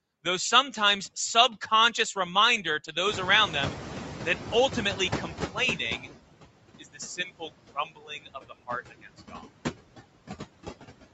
though sometimes subconscious reminder to those around them that ultimately complaining is the sinful grumbling of the heart against God.